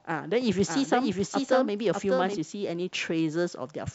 ah then you see some after maybe a few months you see any traces of their